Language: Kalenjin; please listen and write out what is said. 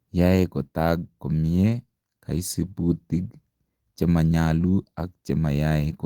yae kotag komyee kaisuputig chema nyalu ak chema yae